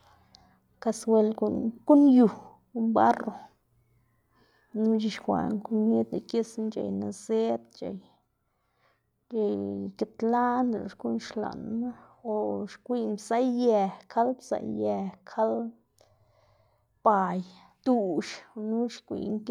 kasuel guꞌn guꞌn yu, guꞌn barro, gunu c̲h̲ixkwaꞌná komid lëꞌ gisná c̲h̲ey nizëd c̲h̲ey, c̲h̲ey gitlan dele xkuꞌn xlaꞌnma o xgwiꞌyná pzaꞌye, kald pzaꞌye, kald bay, duꞌx gunu xgwiꞌyná